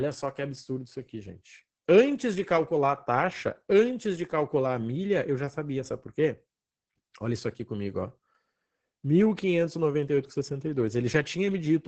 Olha só que absurdo isso aqui, gente. Antes de calcular a taxa, antes de calcular a milha, eu já sabia, sabe por quê? Olha isso aqui comigo, ó. 1.598,62. Ele já tinha me dito,